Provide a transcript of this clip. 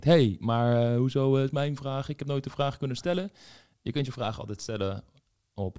hey, maar uh, hoezo eh, is mijn vraag? Ik heb nooit de vraag kunnen stellen. Je kunt je vragen altijd stellen op